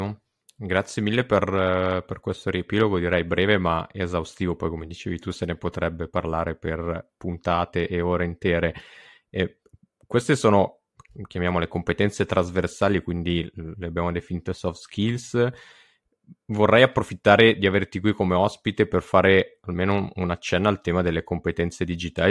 Grazie mille per, eh, per, questo riepilogo, direi breve ma esaustivo, poi come dicevi tu se ne potrebbe parlare per puntate e ore intere. E queste sono, chiamiamole, competenze trasversali, quindi le abbiamo definite soft skills. Vorrei approfittare di averti qui come ospite per fare almeno un, accenno al tema delle competenze digitali